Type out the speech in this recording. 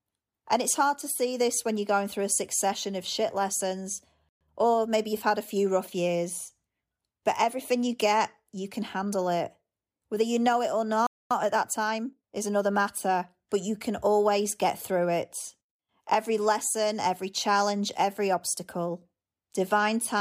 And it's hard to see this when you're going through a succession of shit lessons, or maybe you've had a few rough years. But everything you get, you can handle it. Whether you know it or not at that time is another matter, but you can always get through it. Every lesson, every challenge, every obstacle. Divine